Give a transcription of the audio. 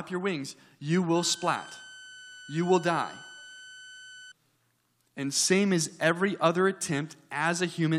your wings, you will splat, you will die. And same as every other attempt as a human